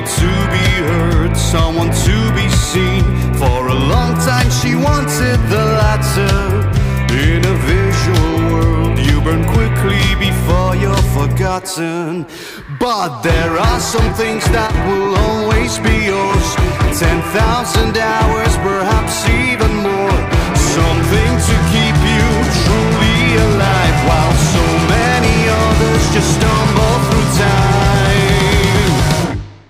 to be heard, someone to be seen. forgotten. But there are some things that will always be yours. 10,000 hours, perhaps even more. Something to keep you truly alive while so many others just stumble through time.